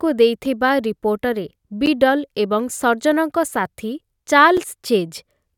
ଦେଇଥିବା ରିପୋର୍ଟରେ ବିଡଲ୍ ଏବଂ ସର୍ଜନଙ୍କ ସାଥୀ ଚାର୍ଲ୍ସ ଚେଜ୍